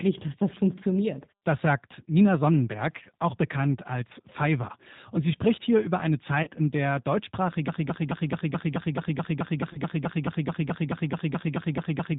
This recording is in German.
dass das funktioniert. Das sagt Nina Sonnenberg, auch bekannt als Fiverr. Und sie spricht hier über eine Zeit, in der deutschsprachiger